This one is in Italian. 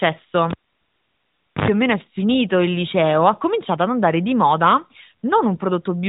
successo? più o meno è finito il liceo, ha cominciato ad andare di moda non un prodotto